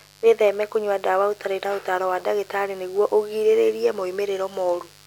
Wĩtheme kũnyua ndawa ũtarĩ na ũtaaro wa ndagĩtarĩ nĩguo ũgirĩrĩrie moimĩrĩro moru.